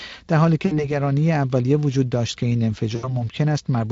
در حالی که نگرانی اولیه وجود داشت که این انفجار ممکن است مربوط